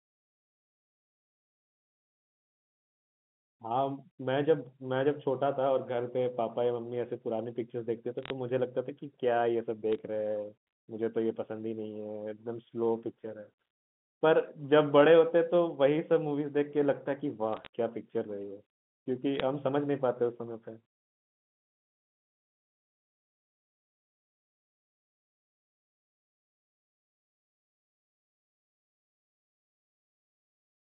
हाँ मैं जब मैं जब छोटा था और घर पे पापा या मम्मी ऐसे पुराने पिक्चर्स देखते थे तो मुझे लगता था कि क्या ये सब देख रहे हैं मुझे तो ये पसंद ही नहीं है एकदम स्लो पिक्चर है पर जब बड़े होते तो वही सब मूवीज देख के लगता है कि वाह क्या पिक्चर है ये क्योंकि हम समझ नहीं पाते उस समय पे